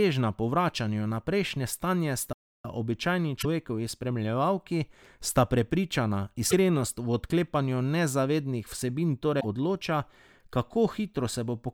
težnja po vračanju na prejšnje stanje sta običajni človekovi spremljevalki, sta prepričana, iskrenost v odklepanju nezavednih vsebin torej odloča, kako hitro se bo